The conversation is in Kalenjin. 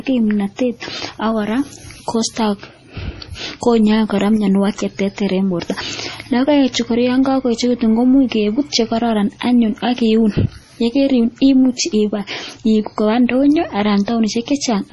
kimnotet ak kora konyoe kora mianwogiik Che teeter en bortoo. Logoechu kora yon kakoyechekitun koimuch keebut chekororon anyun ak kiun, ye kariun koimuch iib koba ndonyoo anan taonisiek chechang